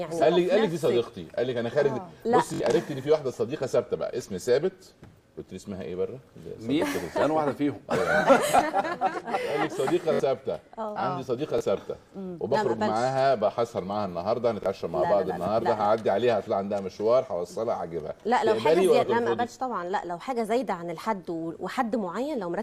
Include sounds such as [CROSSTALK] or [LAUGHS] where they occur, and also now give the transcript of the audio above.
يعني قال لي قال لي دي صديقتي قال لي انا خارج بصي عرفت ان في واحده صديقه ثابته بقى اسم ثابت قلت لي اسمها ايه بره؟ مين؟ انا واحده فيهم [LAUGHS] أيوة. قال لك صديقه ثابته اه. عندي صديقه ثابته وبخرج معاها بحسهر معاها النهارده هنتعشى مع بعض النهارده هعدي عليها هطلع عندها مشوار هوصلها هجيبها لا لو حاجه زي... لا ما قبلش طبعا لا لو حاجه زايده عن الحد وحد معين لو